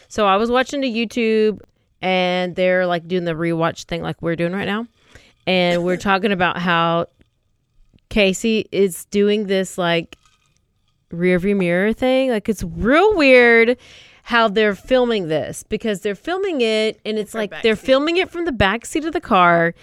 So I was watching the YouTube and they're like doing the rewatch thing like we're doing right now and we're talking about how Casey is doing this like rearview mirror thing. Like it's real weird how they're filming this because they're filming it and it's her like they're seat. filming it from the back seat of the car